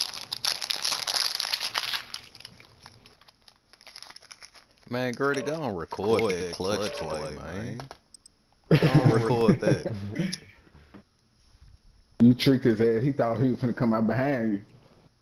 Man, Gertie, don't record that clutch play, man. Don't record that. You tricked his ass. He thought he was gonna come out behind